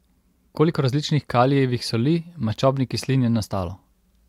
Koliko različnih kalijevih soli maščobnih kislin je nastalo?